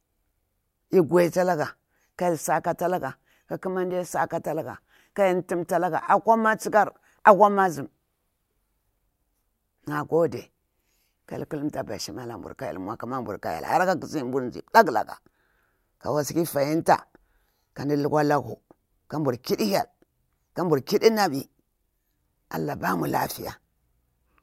ek gudita ala ga, ka hyel sakata ajaga, ka kumade sakataga, ka hyel timta laga akwa masikar akwa mazim. Na gode kah hyel ƙulumta bashim ala nburu. ƙah hyel hara ka nzin nburu kzi ɓdƙulaka, ka wasiki fahimta kaɗu lukwa laku, ka nbur kidi hyel, kabur kiɗi naɓi. Allah bamu lafiya